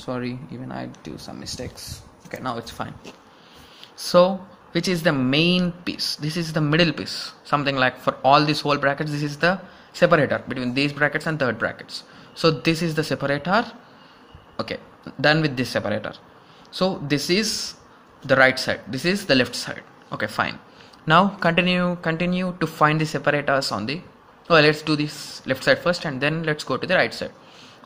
sorry even i do some mistakes okay now it's fine so which is the main piece this is the middle piece something like for all these whole brackets this is the separator between these brackets and third brackets so this is the separator okay done with this separator so this is the right side this is the left side okay fine now continue continue to find the separators on the well oh, let's do this left side first and then let's go to the right side